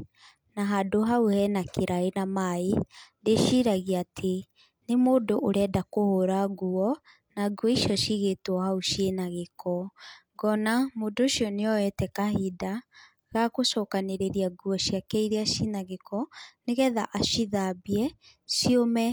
na handũ hau hena kĩraĩ na maĩ, ndĩciragia atĩ nĩ mũndũ ũrenda kũhũra nguo, na nguo icio ciigĩtwo hau ciĩna gĩko ngona mũndũ ũcio nĩ oyete kahinda ga gũcokanĩrĩria nguo ciake irĩa cina gĩko, nĩ getha acithambie ciũme